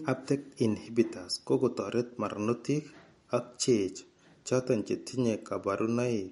uptake inhibitors kokotoret barnotik ak cheech ,choton chetinye kaborunoik